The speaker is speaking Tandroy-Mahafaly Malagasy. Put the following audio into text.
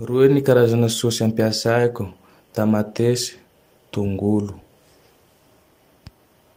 Roy ny karazagne sôsy ampiasaiko: Tamatesy, Tongolo.